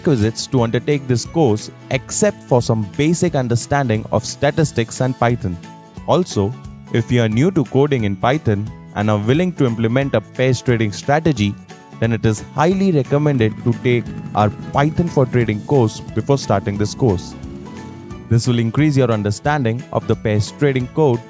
prerequisites to undertake this course except for some basic understanding of statistics and Python. Also, if you are new to coding in Python and are willing to implement a pairs trading strategy, then it is highly recommended to take our Python for Trading course before starting this course. This will increase your understanding of the pairs trading code